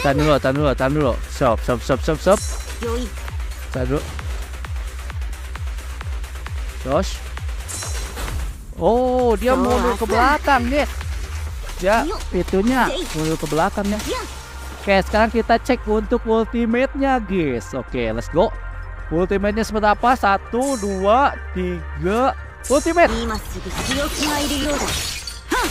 Tahan dulu, tahan dulu, tahan dulu. Stop, stop, stop, stop, stop. Tahan dulu. Josh. Oh, dia mundur ke belakang nih. Ya, itunya mundur ke belakang ya. Oke, sekarang kita cek untuk ultimate-nya, guys. Oke, let's go. Ultimate-nya seperti apa? Satu, dua, tiga. Ultimate.